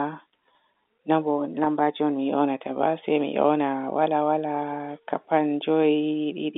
lamba-lambaji on mi yoonata ba. Se mi yoona waala waala, kapan joowi, didi,